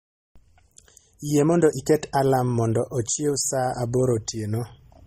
yie mondo iket alarm mondo ochiew saa aboro otieno